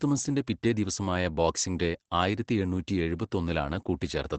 ക്രിസ്തുമസിന്റെ പിറ്റേദിവസമായ boxing day ആയിരത്തി എണ്ണൂറ്റി എഴുപത്തിയൊന്നിലാണ് കൂട്ടിച്ചേർത്തത്.